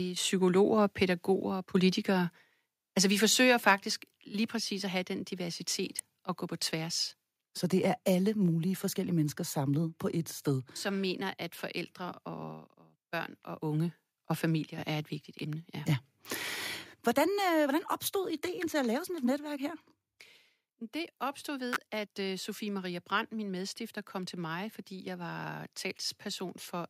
er psykologer, pædagoger politikere. Altså vi forsøger faktisk lige præcis at have den diversitet og gå på tværs. Så det er alle mulige forskellige mennesker samlet på et sted? Som mener, at forældre og børn og unge og familier er et vigtigt emne. Ja. ja. Hvordan, øh, hvordan opstod ideen til at lave sådan et netværk her? Det opstod ved, at øh, Sofie Maria Brandt, min medstifter, kom til mig, fordi jeg var talsperson for